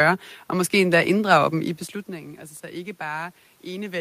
gøre, og måske endda inddrage dem i beslutningen. Altså så ikke bare enevældigt